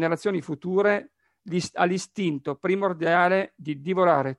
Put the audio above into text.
generazioni future all'istinto primordiale di divorare